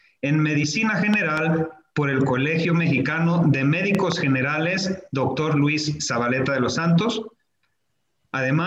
en Medicina General por el Colegio Mexicano de Médicos Generales, doctor Luis Zabaleta de los Santos.